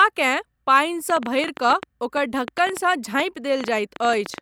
करवाकेँ पानि सँ भरि कऽ ओकर ढक्कनसँ झाँपि देल जाइत अछि।